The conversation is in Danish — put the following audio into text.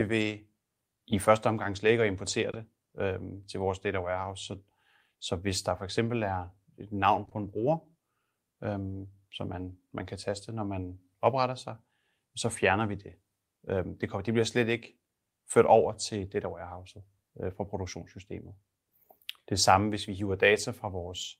ved i første omgang slet ikke at importere det øhm, til vores data warehouse. Så, så hvis der for eksempel er et navn på en bruger, øhm, som man, man kan taste, når man opretter sig, så fjerner vi det. Det, kommer, det bliver slet ikke ført over til data warehouse øh, fra produktionssystemet. Det samme, hvis vi hiver data fra vores